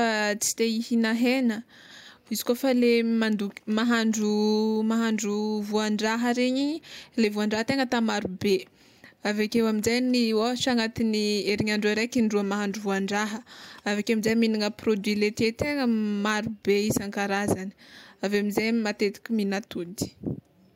tsy ihigna hena izy kôfa le mandoky mahandro mahandro voandraha regny igny le voandraha tegna atao marobe aveake aminjegny ny ôhatra agnatin'ny herignandro araiky indroa mahandro voandraha aveke aminjay mihignana produit laitier tegna marobe isan-karazagny aveo amizay matetiky mihina atody.